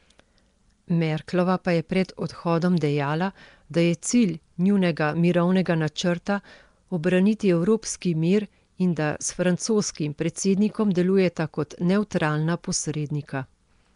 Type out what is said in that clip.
Merklova pa je pred odhodom dejala, da je cilj njunega mirovnega načrta obraniti evropski mir in da s francoskim predsednikom delujeta kot nevtralna posrednika.